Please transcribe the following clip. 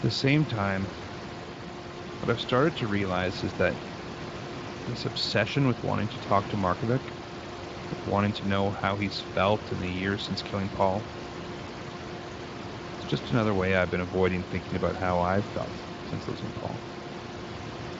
the same time, what I've started to realize is that this obsession with wanting to talk to Markovic, with wanting to know how he's felt in the years since killing Paul, it's just another way I've been avoiding thinking about how I've felt since losing Paul.